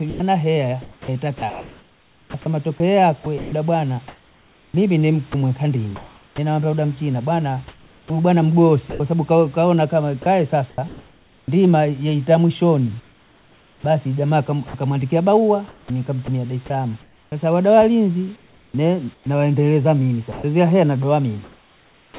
kuinkiana heya yaeta tabu, sasa matokeo yakwe yuda bwana mimi ni kumweka ndima, ni nawambia yuda mchina bana huyu bana mgosi kwa sabu kaona kae sasa ndima yaita mwishoni, basi jamaa kamwandikia barua na mi nkamtumia daesaama, sasa wada walinzi mi naendeleza mimi sasa hizo heya napewa mimi,